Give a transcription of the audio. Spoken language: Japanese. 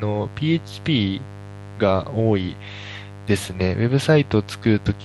の PHP が多いですね。ウェブサイトを作るとき